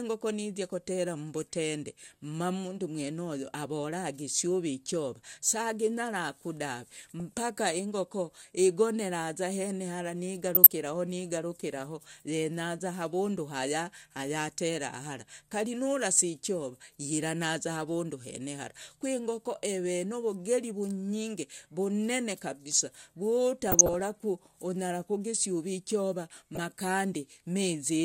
engoko nizia kotera mumbotende mamundu weneyao avore agisuve ichova saginyaraku dave mpaka engoko egonereza ahene hara nigarukikiraho yenyaza avundu hayatera hara kari nurasa ichova yiranaza avundu hene hara. ku engoko eve novogeri uvunyinge. vunene kabisa vwutavoraku unyara kugisuva ichova makande miziere